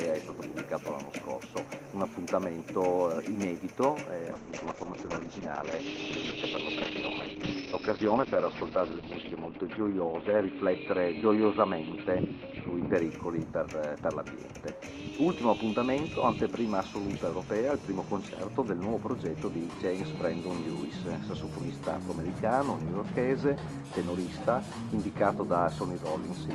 è stato pubblicato l'anno scorso, un appuntamento eh, inedito, appunto una formazione originale riunita per l'occasione un'occasione per ascoltare delle musiche molto gioiose e riflettere gioiosamente sui pericoli per, per l'ambiente. Ultimo appuntamento, anteprima assoluta europea, il primo concerto del nuovo progetto di James Brandon Lewis, sassofonista afroamericano, newyorkese, tenorista, indicato da Sonny Rollins,